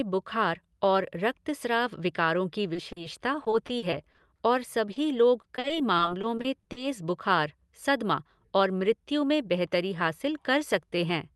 बुखार और रक्तस्राव विकारों की विशेषता होती है और सभी लोग कई मामलों में तेज बुखार, सदमा और मृत्यु में बेहतरी हासिल कर सकते हैं।